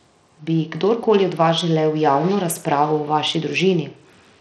Bi kdorkoli od vas želel javno razpravo o vaši družini?